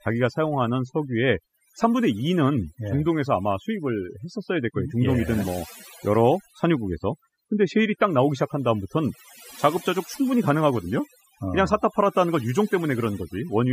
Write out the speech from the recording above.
자기가 사용하는 석유의 3분의 2는 예. 중동에서 아마 수입을 했었어야 될 거예요. 중동이든 예. 뭐 여러 산유국에서. 근데 셰일이 딱 나오기 시작한 다음부터는 자급자족 충분히 가능하거든요. 어. 그냥 샀다 팔았다는 건 유종 때문에 그러는 거지. 원유의